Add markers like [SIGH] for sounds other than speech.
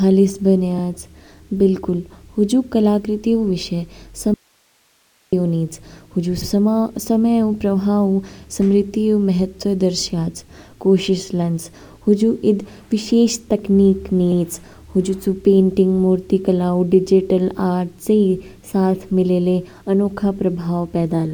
हालिस बन्याच। बिल्कुल हुजु कलाकृति ऊ विषय, समय ऊ नीच, हुजु [HESITATION] समय ऊ प्रवाह ऊ स्मृति ऊ महत्व दर्श्याच, कोशिश लांच। हुजु ईद विशेष तकनीक नीच, हुजु चू पेंटिंग, मूर्तिकला ऊ, डिजिटल आर्ट चेई साथ मिलेले, अनोखा प्रभाव पैदा